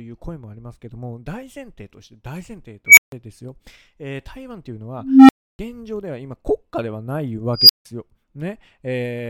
いう声もありますけども、大前提として、大前提とてですよ、えー、台湾というのは現状では今国家ではないわすよ。ねえ